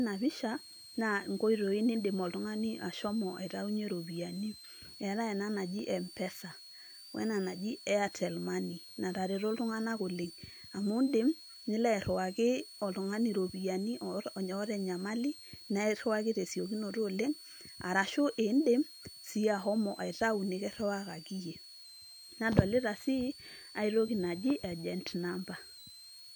ena pisha na inkoitoi niidim oltung'ani ashomo nintaunye iropiyani, eetai ena naji m-pesa oo ena naji Airtel Money natareto iltung'anak oleng' amuu indim nilo airriwaki oltung'ani iropiyani ooota enyamali naa irriwaki te simu te siokinoto oleng' arashu indim siyie aitayu nikirriwakaki iyie nadolita sii enkai toki naji CS[Agent Number]CS